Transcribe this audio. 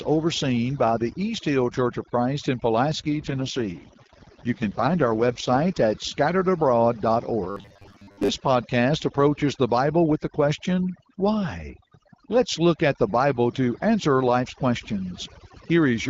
overseen by the East Hill Church of Christ in Pulaski, Tennessee. You can find our website at scatteredabroad.org. This podcast approaches the Bible with the question, Why? Let's look at the Bible to answer life's questions. Here is